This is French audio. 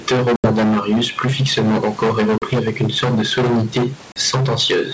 regarda Marius plus fixement encore et reprit avec une sorte de solennité sentencieuse.